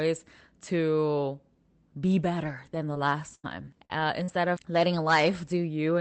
choice to be better than the last time. Uh, instead of letting life do you and